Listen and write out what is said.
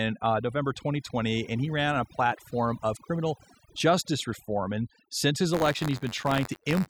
uh, November 2020, and he ran on a platform of criminal justice reform. And since his election, he's been trying to